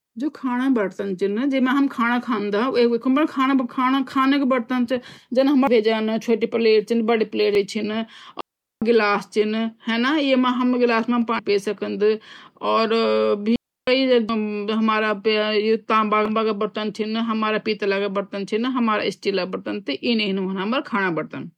जो खाना बर्तन ची न वेका मतलब वेमा हम्म खाना खंडा जान हमारी हुएजंडी छोटी प्लेट छीन बड़ी प्लेट गिलास चीन येमा गिलास मई हम्म पेसकंद और भी कई जान हमारा ताम्बा का बर्तन चीन पीतल का बर्तन हमारा स्टील का बर्तन तो इन येन हौंडा हमारा खाना का बर्तन